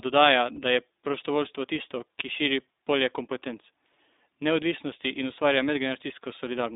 dodaja, da je prostovoljstvo tisto, ki širi polje kompetenc, neodvisnosti in ustvarja medgeneracijsko solidarnost.